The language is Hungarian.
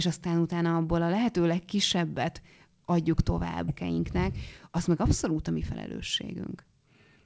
aztán utána abból a lehető legkisebbet adjuk tovább gyerekeinknek, az meg abszolút a mi felelősségünk.